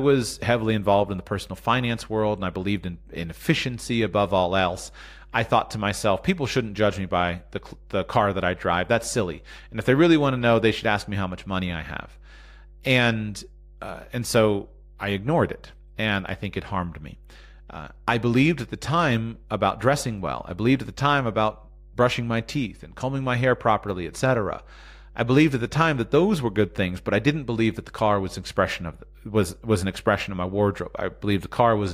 was heavily involved in the personal finance world and I believed in, in efficiency above all else, I thought to myself, people shouldn't judge me by the, the car that I drive. That's silly. And if they really want to know, they should ask me how much money I have. And, uh, and so I ignored it. And I think it harmed me. Uh, I believed at the time about dressing well. I believed at the time about brushing my teeth and combing my hair properly, etc. I believed at the time that those were good things, but I didn't believe that the car was an expression of was was an expression of my wardrobe. I believed the car was